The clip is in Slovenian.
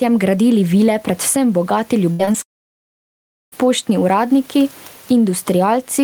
gradili vile predvsem bogati ljubljanski poštni uradniki, industrialci